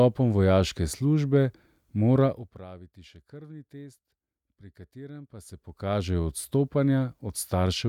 nastopom vojaške službe mora opraviti še krvni test, pri katerem pa se pokažejo odstopanja od starševskih